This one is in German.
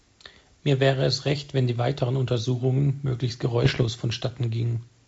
Mir wäre es recht, wenn die weiteren Untersuchungen möglichst geräuschlos vonstatten gingen.